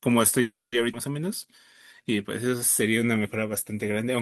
como estoy ahorita más o menos. Y pues eso sería una mejora bastante grande,